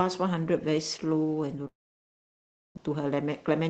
bus one hundred very slow and don't her laymad clementi